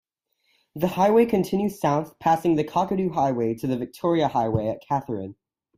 The highway continues south passing the Kakadu Highway to the Victoria Highway at Katherine.